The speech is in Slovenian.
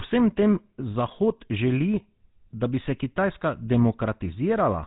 vsem tem Zahod želi, da bi se Kitajska demokratizirala?